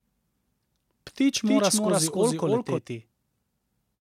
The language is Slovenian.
Ptič mora skozi oljko leteti.